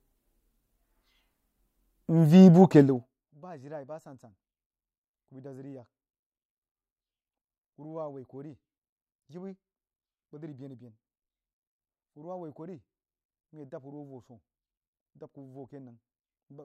nveyi buh kebau ba ajirenai ba asan-san ku bai dad zəg ng yak wunoa woi ku ri jibbə bəg dri bein-bein wurwa woi kuh ri myedabba hurhou voh suoh indabbaku voh ke nau